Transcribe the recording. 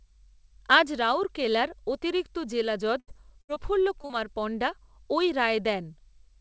আজ, রাউরকেলার অতিরিক্ত জেলা জজ, প্রফুল্ল কুমার পণ্ডা, ওই রায় দেন